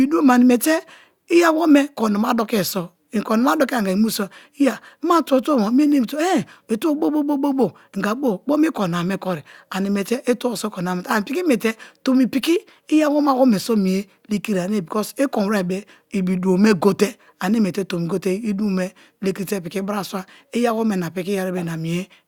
dumo ani miete iyawonce kori nama dokuye so, i korinama dokie anga i mu so iya ma tabo-tabo mo enemi tabo eh itubo boboho inga bo mi korinama me kori ani miete i tabo so korinama me, ani piki miete tomi piki iyaioome, nwome so mie lekirie because i kon were be ibi dumo me gote ane mie te tomi gote i dumo me gote piki brasua i awome na piki iyeri na mie